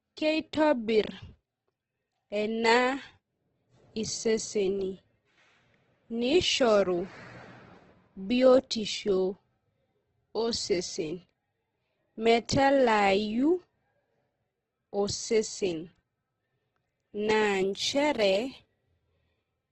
keitobir naa iseseni , nishoru biotisho osesen , metaalayu osesen , naa nchere